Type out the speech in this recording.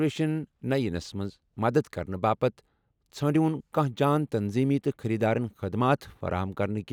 reservations تہٕ یِنس منز مدتھ كرنہٕ باپت ژھٲ نڈِیوُن كانہہ جان تنظیمی تہٕ خریدارن خدمات فراہم كرنٕكہِ